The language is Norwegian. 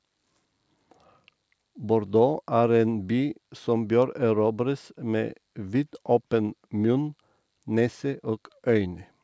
Bordeaux er en by som bør erobres med vidåpen munn, nese og øyne.